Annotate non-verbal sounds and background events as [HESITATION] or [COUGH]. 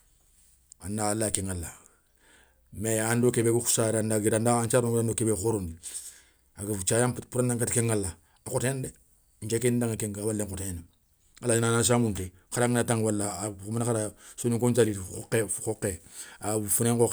A layi ken ŋala, mais [HESITATION] an thiarano ngadando kébé khorondi pourra nan kata ken ŋala a khoté gnani dé, nke ke ndaŋa kéŋa a walé nkhoté gnani. Araygnana samounté haran gana taŋa wala khounbané khady soninko ntaly khokhé founé nkhokhé